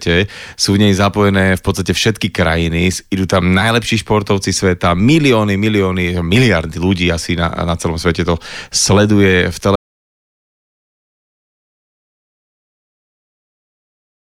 Sú v nej zapojené v podstate všetky krajiny. Idú tam najlepší športovci sveta, milióny, milióny, miliardy ľudí asi na, na celom svete to sleduje v